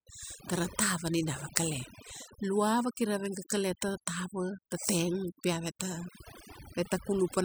tara tava ni dala kale. Lua vega kale ta tava, ta teng. Pi aveta veta kulupa